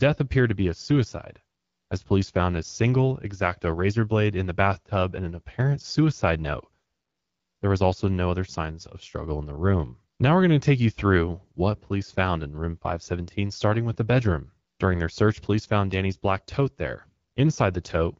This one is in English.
death appeared to be a suicide, as police found a single X-Acto razor blade in the bathtub and an apparent suicide note. There was also no other signs of struggle in the room. Now we're going to take you through what police found in room 517, starting with the bedroom. During their search, police found Danny's black tote there. Inside the tote,